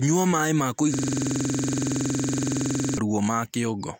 kũnyua maĩ ma kuigana maruo ma kĩongo